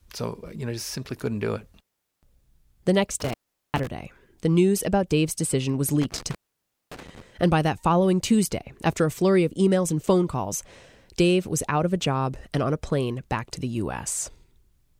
So you know, I just simply couldn't do it. The next Saturday, the news about Dave's decision was leaked And by that following Tuesday, after a flurry of emails and phone calls, Dave was out of a job and on a plane back to the U.S.